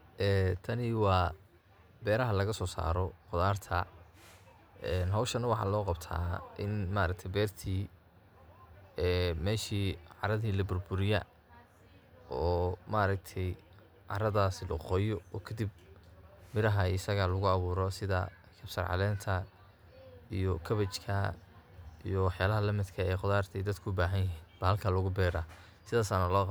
ee tani waa beraha lagaso saaro qudarta, ee hoshan waxa loo qabta in ma aragte bertii ee meshi caradi laburburiya oo ma aragte caradaasi la qoya oo kadib mirahaa asaga ah lugu abuuro sida musaacideynta iyo kabejka iyo wax yalaha lamidka ah, qudurta ay dadku ubahanyihin bahalka lugu beraa sidas ayana loo